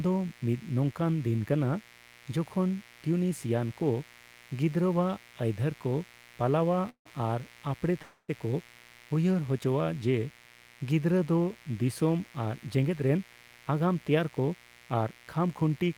ᱫᱚ ᱢᱤᱫ ᱱᱚᱝᱠᱟᱱ ᱫᱤᱱ ᱠᱟᱱᱟ ᱡᱮᱠᱷᱚᱱ ᱛᱤᱭᱩᱱᱤᱥᱤᱭᱟᱱ ᱠᱚ ᱜᱤᱫᱽᱨᱟᱹᱣᱟᱜ ᱟᱹᱭᱫᱷᱟᱹᱨ ᱠᱚ ᱯᱟᱞᱟᱣᱼᱟ ᱟᱨ ᱟᱯᱲᱮ ᱛᱮᱠᱚ ᱩᱭᱦᱟᱹᱨ ᱦᱚᱪᱚᱜᱼᱟ ᱡᱮᱹ ᱜᱤᱫᱽᱨᱟᱹ ᱫᱚ ᱫᱤᱥᱚᱢ ᱟᱨ ᱡᱮᱜᱮᱫ ᱨᱮᱱ ᱟᱜᱟᱢ ᱛᱮᱭᱟᱨ ᱠᱚ ᱟᱨ ᱠᱷᱟᱢᱠᱷᱩᱱᱴᱤ